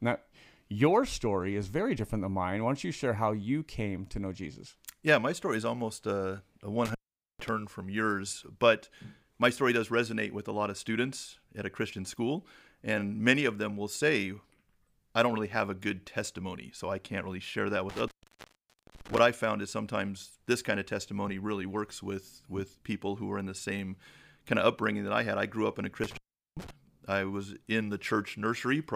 now your story is very different than mine why don't you share how you came to know Jesus yeah my story is almost a, a 180 turn from yours but my story does resonate with a lot of students at a Christian school and many of them will say I don't really have a good testimony, so I can't really share that with I found is sometimes this kind of testimony really works with with people who are in the same kind of upbringing that I had. I grew up in a Christian I was in the church nursery